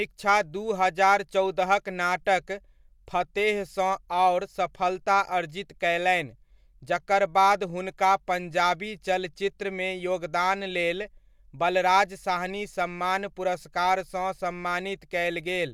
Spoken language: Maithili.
समीक्षा दू हजार चौदह'क नाटक फतेहसँ आओर सफलता अर्जित कयलनि, जकर बाद हुनका पञ्जाबी चलचित्रमे योगदानलेल बलराज साहनी सम्मान पुरस्कारसँ सम्मानित कयल गेल।